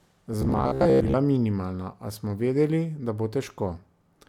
Zmaga je bila minimalna, a smo vedeli, da bo težko.